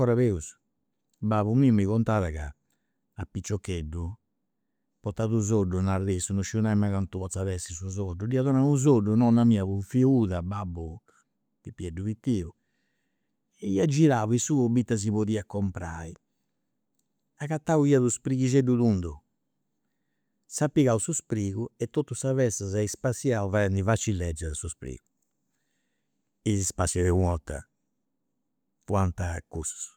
peus, babbu miu mi contat ca a picioccheddu potà unu soddu, narat issu, no sciu nai cantu potza essi u soddu, dd'iat donau u' soddu, nonna mia fut fiuda, babbu pipieddu pittiu, ia girau po biri ita si podia comporai, agatau iat unu sprighixeddu tundu, intzà s'est pigau su sprigu e totu sa festa s'est spassiau fadendi faci leggias a su sprigu. Is ispassius de u'orta fuant cussus